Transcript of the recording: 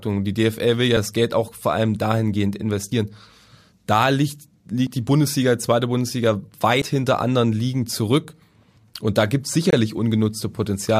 Die DFL will ja das Geld auch vor allem dahingehend investieren. Da liegt, liegt die Bundesliga, zweite Bundesliga weit hinter anderen Ligen zurück und da gibt es sicherlich ungenutzte Potenziale.